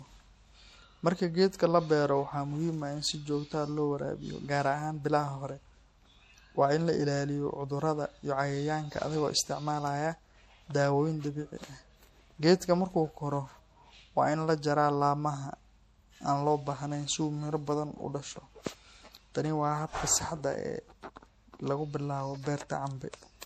Marka geedka la beero, waxaa muhiim ah in si joogto ah loo waraabiyo, gaar ahaan bilaha hore. Waa in la ilaaliyo cudurrada iyo cayayaanka adigoo isticmaalaya daawooyin dabiici ah. Geedka markuu koro, waa in la jaraa laamaha aan loo baahnayn si uu miro badan u dhasho. Tani waa habka saxda ah ee lagu bilaabo beerta cambe.